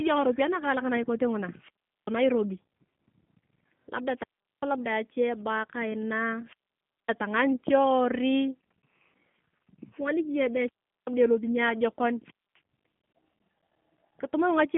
iyong ngaropiyae na ikote nguna nairobi. Labda labda ache bar kaina tangaa ngiche warui kingolik iyong elosi niajekon kitumau ngache